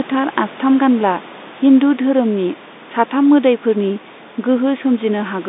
गोथार आस्थाम गानब्ला हिन्दु दोहोरोमनि साथाम मोदाइफोरनि गोहो सोमजिनो हागौ